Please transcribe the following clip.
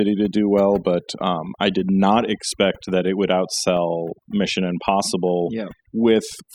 City to do well, but um, I did not expect that it would outsell Mission Impossible yep. with